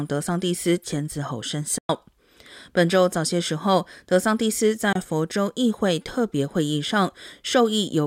德桑蒂斯签字后生效。本周早些时候，德桑蒂斯在佛州议会特别会议上，受益由